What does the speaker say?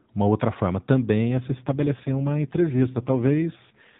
Uma outra forma também é se estabelecer uma entrevista. Talvez